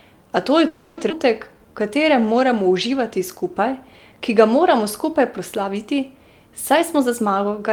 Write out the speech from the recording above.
A to je trenutek, v katerem moramo uživati skupaj, ki ga moramo skupaj proslaviti, saj smo za zmago